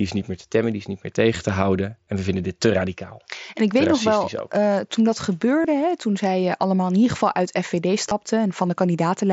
is niet meer te temmen, die is niet meer tegen te houden. En we vinden dit te radicaal. En ik weet nog wel, eh, toen dat gebeurde, hè, toen zij eh, allemaal in ieder geval uit FVD stapten en van de kandidatenlijsten